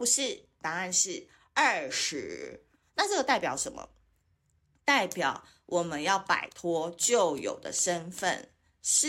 是，答案是二十。那这个代表什么？代表我们要摆脱旧有的身份，释